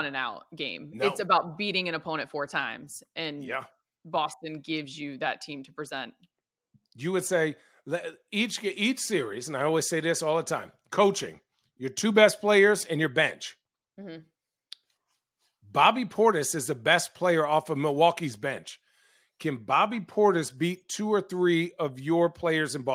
and out game. No. It's about beating an opponent four times. And yeah. Boston gives you that team to present? You would say each each series, and I always say this all the time: coaching your two best players and your bench. Mm-hmm. Bobby Portis is the best player off of Milwaukee's bench. Can Bobby Portis beat two or three of your players in